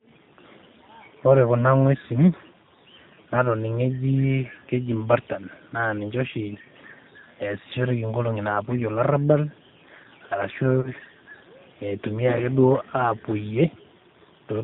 Ore kuna ng'uesi natoning'o eji, keji imbartan naa ninche oshi easishoreki nkolong'i naapuo olarrabal arashu eitumia ake duo aapuoyie